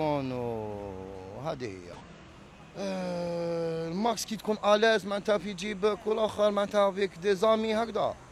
وهذه هي أه الماكس كي تكون الاز معناتها في جيبك والاخر معناتها فيك دي زامي هكذا